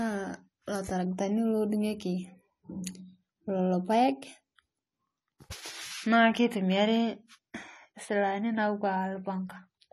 anaa iltarektani loodung'ieki lelo paek, naa keitumiai isilaani natua aanaa olpanga